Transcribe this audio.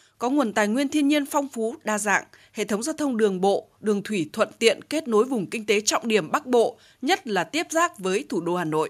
Có nguồn tài nguyên thiên nhiên phong phú, đa dạng, hệ thống giao thông đường bộ, đường thủy thuận tiện kết nối vùng kinh tế trọng điểm Bắc Bộ, nhất là tiếp giáp với thủ đô Hà Nội.